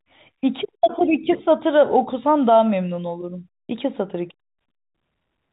İki satır iki satır okusan daha memnun olurum. İki satır iki.